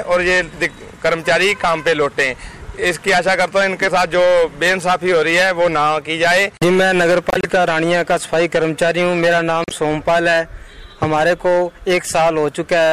और ये कर्मचारी काम पर लौटें इसकी आशा करता हूँ इनके साथ जो बेइंसाफी हो रही है वो ना की जाए जी मैं नगर पालिका रानिया का सफाई कर्मचारी हूँ मेरा नाम सोमपाल है हमारे को एक साल हो चुका है